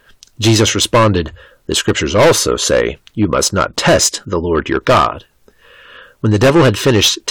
Jesus responded, The scriptures also say, You must not test the Lord your God. When the devil had finished